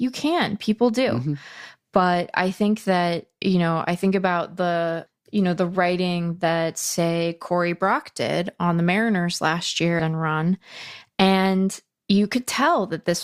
You can, people do. Mm-hmm. But I think that, you know, I think about the you know, the writing that, say, Corey Brock did on the Mariners last year run. And you could tell that this